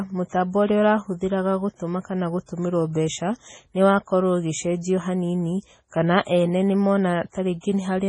mũtambo ũrĩa ũrahũthĩraga gũtũma kana gũtũmĩrwo mbeca, nĩ wakorwo ũgĩcenjio hanini, kana ene nĩ mona tarĩngĩ nĩ harĩ